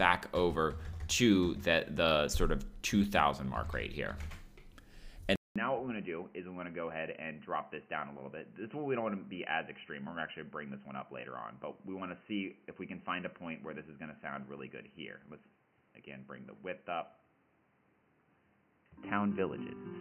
back over to the, the sort of 2,000 mark right here. And then now what we're gonna do is we're gonna go ahead and drop this down a little bit. This one we don't wanna be as extreme. We're gonna actually bring this one up later on, but we wanna see if we can find a point where this is gonna sound really good here. Let's, again, bring the width up town villages